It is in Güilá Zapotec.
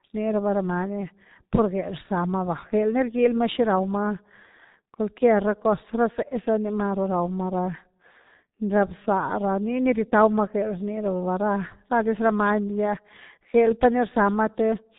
rni raba ra many pur gel rza rama va, gel ni rgil ma xi raw ma, cualquier ra cos ra zéh za ni maru raw ma ra-ra bzá ra, nii ni rietaw ma gel rnii raba va, ra-ra diz ra many gy ah gel pa ni rza ma te